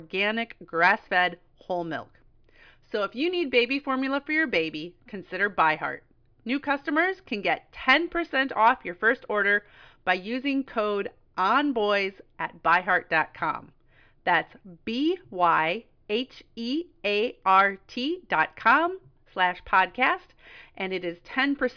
organic, grass fed whole milk. So if you need baby formula for your baby, consider ByHeart. New customers can get 10% off your first order by using code ONBOYS at ByHeart.com. That's B Y H E A R T.com slash podcast, and it is 10%